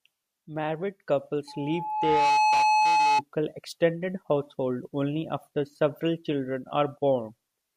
Married couples leave their patrilocal extended household only after several children are born.